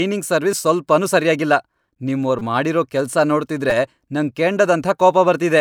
Cleaning service ಸ್ವಲ್ಪನೂ ಸರ್ಯಾಗಿಲ್ಲ. ನಿಮ್ಮೋರ್ ಮಾಡಿರೋ ಕೆಲ್ಸ ನೋಡ್ತಿದ್ರೆ ನಂಗ್ ಕೆಂಡದಂಥ ಕೋಪ ಬರ್ತಿದೆ.